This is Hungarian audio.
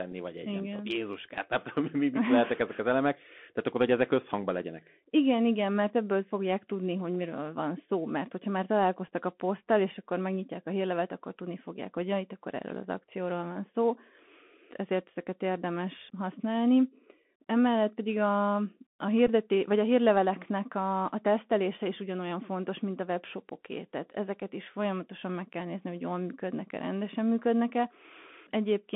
tenni, vagy egy, igen. nem tudom, Jézuskát, nem tudom, mi, mi lehetek ezek az elemek. Tehát akkor, hogy ezek összhangban legyenek. Igen, igen, mert ebből fogják tudni, hogy miről van szó, mert hogyha már találkoztak a poszttal, és akkor megnyitják a hírlevet, akkor tudni fogják, hogy ja, itt akkor erről az akcióról van szó ezért ezeket érdemes használni. Emellett pedig a, a hirdeté, vagy a hírleveleknek a, a tesztelése is ugyanolyan fontos, mint a webshopoké. Tehát ezeket is folyamatosan meg kell nézni, hogy jól működnek-e, rendesen működnek-e. Egyébként